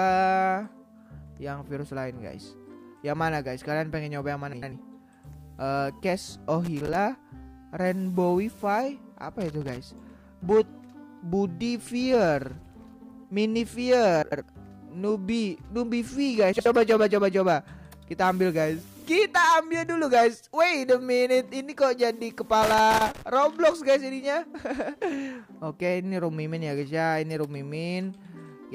yang virus lain guys. Yang mana guys? Kalian pengen nyoba yang mana nih? Uh, eh, Cash Ohila, Rainbow wifi, apa itu guys? But Budi Fear, Mini Fear, Nubi, Nubi V guys. Coba coba coba coba. Kita ambil guys kita ambil dulu guys Wait a minute Ini kok jadi kepala Roblox guys jadinya Oke ini room mimin ya guys ya Ini room mimin